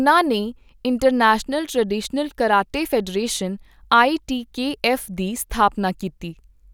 ਉਨ੍ਹਾਂ ਨੇ International Traditional Karate Federation I T K F ਦੀ ਸਥਾਪਨਾ ਕੀਤੀ।